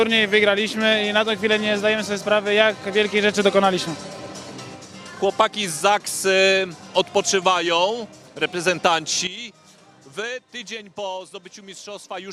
turniej, wygraliśmy i na tą chwilę nie zdajemy sobie sprawy, jak wielkiej rzeczy dokonaliśmy. Chłopaki z Zaksy odpoczywają, reprezentanci. Wy tydzień po zdobyciu mistrzostwa już